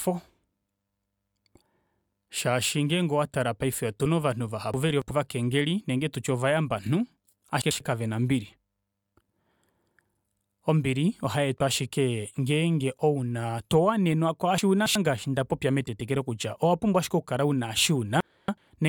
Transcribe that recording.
shaashi ngeenge owa tale paife otuna ovanhu vahapu veli ovakengeli nenge tutye ovayambamhu ashike kavena ombili. Ombili ohayeetwa ashike ngeenge ouna towanenwa kwaasho una ngaashi ndapopya metetekelo kutya owa pumbwa ashike oku kala una sho una